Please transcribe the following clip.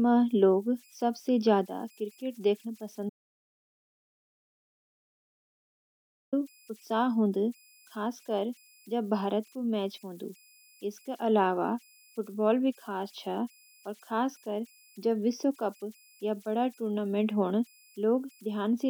म लोग सबसे ज्यादा क्रिकेट देखण पसंद उत्साह हूंद, खासकर जब भारत को मैच हूंद। इसके अलावा, फुटबॉल भी खास छ, और खासकर जब विश्व कप या बड़ा टूर्नामेंट होण, लोग ध्यान स